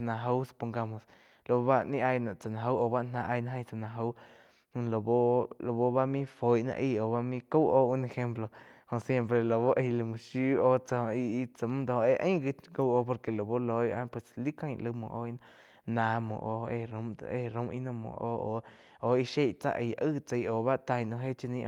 na gau supongamos au bá ni ái naum chá náh jau au bá náh aih náh gain cha na jáu lau-lau bá mein foi náh aí aú báh main cáu óh un ejemplo óh siempre lau éh la muo shiu oh tsá íh tsá mu do éh ain gi cau óh por que loi áh laig caí lai muo óh ih no náh muo óh éh raum, éh raum muo óh, oh já leig tsá éh aig gi tsai au bá tain naum gé chá naí